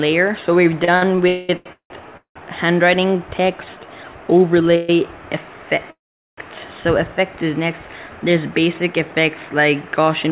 layer so we've done with handwriting text overlay effect so effect is next. There's basic effects like Gaussian